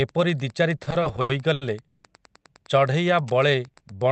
ଏପରି ଦି'ଚାରିଥର ହୋଇଗଲେ, ଚଢ଼େଇଆ ବଳେ